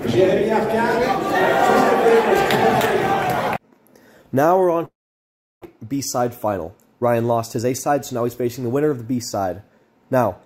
Now we're on B-side final. Ryan lost his A-side, so now he's facing the winner of the B-side. Now,